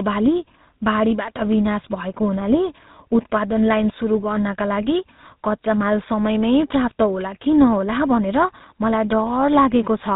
बाली बाढीबाट विनाश भएको हुनाले उत्पादन लाइन सुरु गर्नाका लागि कच्चा माल समयमै प्राप्त होला कि नहोला भनेर मलाई डर लागेको छ।